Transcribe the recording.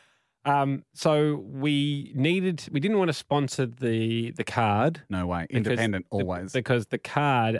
Um, so we needed, we didn't want to sponsor the the card. No way, independent because, always. Because the card